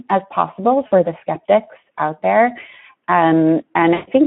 as possible for the skeptics out there um, and think